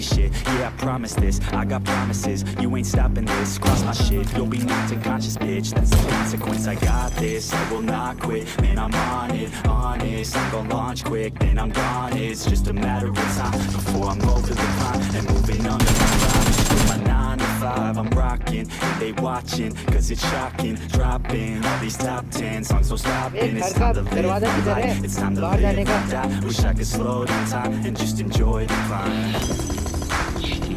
shit, yeah I promise this I got promises, you ain't stopping this Cross my shit, you'll be knocked unconscious bitch That's the consequence, I got this I will not quit, man I'm on it Honest, I'm gonna launch quick Then I'm gone, it's just a matter of time Before I'm on the grind my 9 to 5, I'm rocking They watching, cause it's shocking Dropping all these top 10 songs, so stopping It's time to live my life It's time to live my die Wish I could slow down time And just enjoy the climb